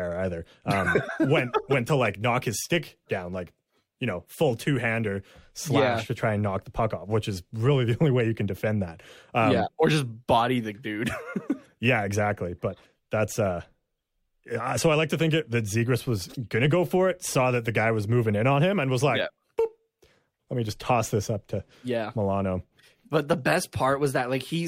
care either. Um, went went to like knock his stick down, like you know, full two hander slash yeah. to try and knock the puck off, which is really the only way you can defend that. Um, yeah, or just body the dude. yeah, exactly. But that's uh, uh, so I like to think it, that Zegras was gonna go for it, saw that the guy was moving in on him, and was like, yeah let me just toss this up to yeah Milano. But the best part was that like he